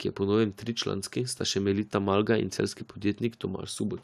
ki je po novem tričlanski, sta še Melita Malgaj in celjski podjetnik Tomaž